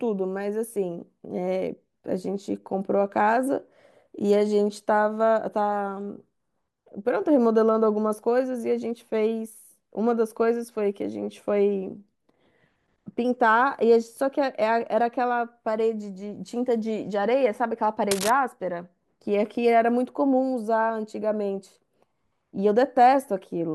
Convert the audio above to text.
tudo, mas assim, é, a gente comprou a casa e a gente tava, tá, pronto, remodelando algumas coisas e a gente fez. Uma das coisas foi que a gente foi pintar, e a gente- só que é- é- era aquela parede de tinta de, de areia, sabe aquela parede áspera? Que aqui era muito comum usar antigamente. E eu detesto aquilo.